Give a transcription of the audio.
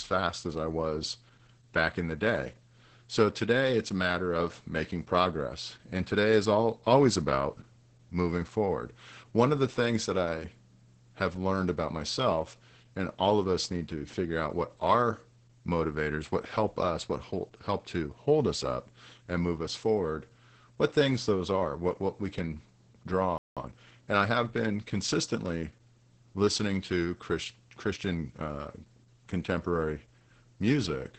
fast as I was back in the day. So today it's a matter of making progress. And today is all, always about moving forward. One of the things that I have learned about myself, and all of us need to figure out what our motivators, what help us, what hold, help to hold us up and move us forward, what things those are, what, what we can draw on. And I have been consistently listening to Christian uh, contemporary music,